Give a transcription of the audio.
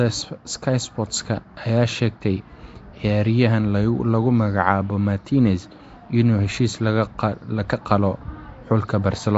sky sportka aya sheegtey ciyariyahan laku magacabo Martinez inuu heshis lakaqalo xulka Barshilona.